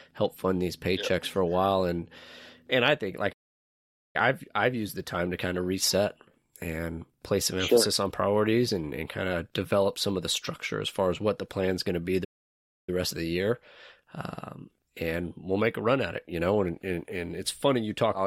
help fund these paychecks yep. for a while and and I think like I've I've used the time to kind of reset and place some emphasis sure. on priorities and, and kind of develop some of the structure as far as what the plan is going to be the rest of the year um, and we'll make a run at it, you know. And, and and it's funny you talk about